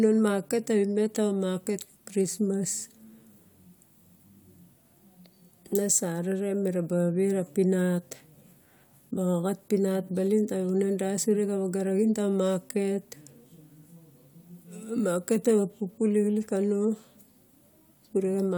gunon market ta vimet tawa market ka krismas ne sarere miraba wera pinat ma xaxat pinat balin tawa unan ure xa waga raxin ta wa market, market tawa pupu lixilik kano. Kure xa